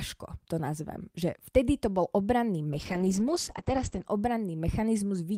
ťažko, to nazvem. Že vtedy to bol obranný mechanizmus a teraz ten obranný mechanizmus